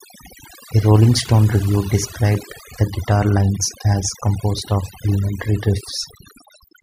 A "Rolling Stone" review described the guitar lines as composed of "elementary riffs.